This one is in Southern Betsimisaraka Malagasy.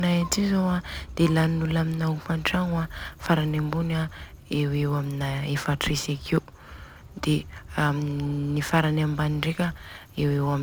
anay aty zô an de lanin'olona amina ofan-tragno an farany ambony eo ho eo amina efatra etsy akeo, de amin'ny farany ambany ndreka an de eo ho eo